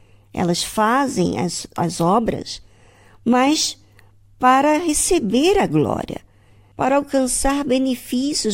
Elas fazem as, as obras, mas para receber a glória, para alcançar benefícios